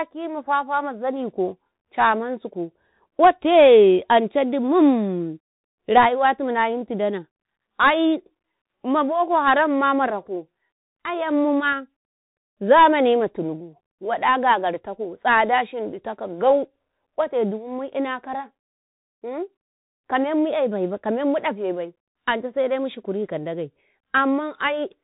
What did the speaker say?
﻿Raki mafafa ma zaniko camansuku ƙotéh anca dimum rayuwatum nayinti dana aima boko haramma maraku ayam muna zamanima tinibu waɗa gagartakau tsada shinditakou gau, ƙwate dimu mu'ina kara umh Kaman mu'ebai kamen muɗafebai ance saidai mushukuri ka Ndagei, amman ai